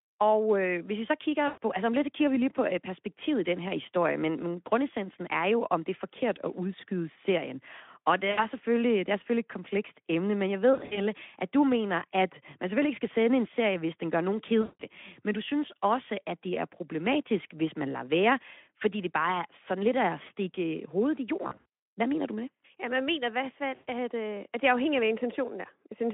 Og øh, hvis vi så kigger på, altså om lidt så kigger vi lige på øh, perspektivet i den her historie, men, men grundessensen er jo, om det er forkert at udskyde serien. Og det selvfølgelig, det er selvfølgelig et komplekst emne, men jeg ved, Helle, at du mener, at man selvfølgelig ikke skal sende en serie, hvis den gør nogen ked det. Men du synes også, at det er problematisk, hvis man lader være, fordi det bare er sådan lidt at stikke hovedet i jorden. Hvad mener du med det? Ja, man mener i hvert fald, at, øh, at det afhænger af, hvad intentionen er. Hvis